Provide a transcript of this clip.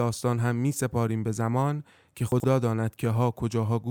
داستان هم می سپاریم به زمان که خدا داند که ها کجاها گوش